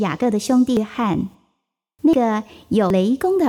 雅各的兄弟约翰，那个有雷公的